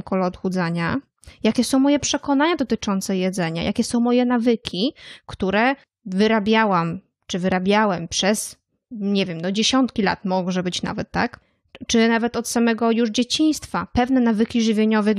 kole odchudzania? Jakie są moje przekonania dotyczące jedzenia? Jakie są moje nawyki, które wyrabiałam czy wyrabiałem przez, nie wiem, no dziesiątki lat, może być nawet, tak? czy nawet od samego już dzieciństwa. Pewne nawyki żywieniowe